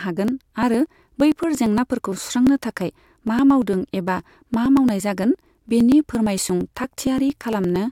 हागोन आरो बैफोर जेंनाफोरखौ सुस्रांनो थाखाय मा मावदों एबा मा मावनाय जागोन बेनि फोर्मायसुं थाग थियारि खालामनो